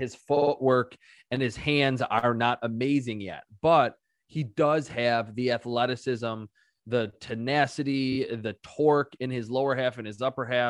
his footwork and his hands are not amazing yet, but he does have the athleticism, the tenacity, the torque in his lower half and his upper half